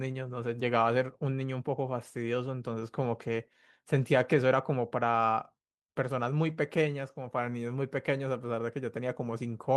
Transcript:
niños, no sé, llegaba a ser un niño un poco fastidioso, entonces como que sentía que eso era como para personas muy pequeñas, como para niños muy pequeños, a pesar de que yo tenía como cinco